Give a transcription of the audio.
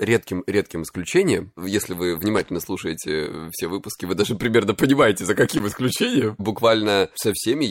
редким-редким исключением. Если вы внимательно слушаете э, все выпуски, вы даже примерно понимаете, за каким исключением. Буквально со всеми